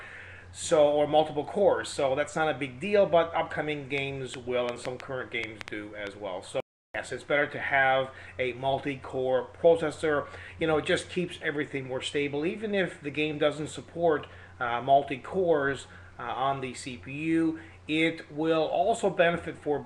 so or multiple cores. So that's not a big deal, but upcoming games will, and some current games do as well. So yes, it's better to have a multi-core processor. You know, it just keeps everything more stable, even if the game doesn't support uh, multi-cores. Uh, on the CPU. It will also benefit for